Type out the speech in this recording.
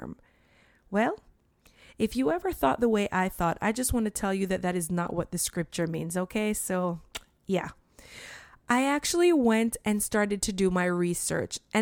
Well, if you ever thought the way I thought, I just want to tell you that that is not what the scripture means, okay? So, yeah. I actually went and started to do my research.